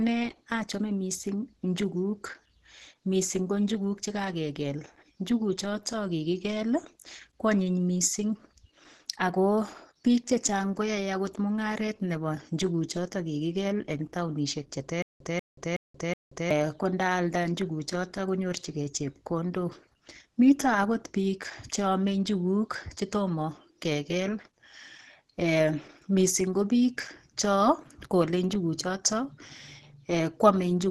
anee achome mising njuguk mising ko njuguk chekakekol njuguchuto kikikel koanyiny mising ako piik chechang koyoe akot mungaret nebo njuguchuto kikikel eng taonishek cheterter ko ndaalda njuguchuto konyorchingei chepkondok mito akot piik cheomei njuguk chetomo kekel mising ko piik chokolei njuguchuto koomei